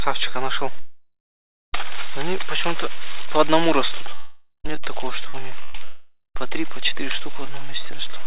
красавчика нашел. Они почему-то по одному растут. такого, чтобы они по три, по четыре штуки в одном месте растут.